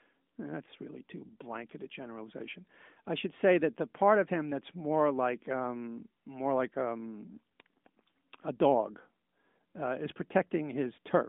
eh, that's really too blanket a generalization. I should say that the part of him that's more like um, more like um, a dog uh, is protecting his turf.